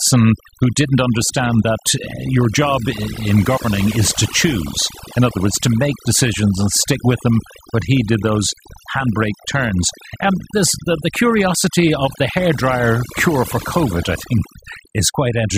Johnson, who didn't understand that uh, your job in governing is to choose. In other words, to make decisions and stick with them. But he did those handbrake turns. Um, this the, the curiosity of the hairdryer cure for COVID, I think, is quite